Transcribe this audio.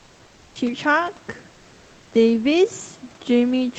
Checha Davies Jimmy Chok